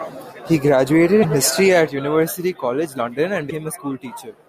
He graduated History at University College, London, and became a schoolteacher.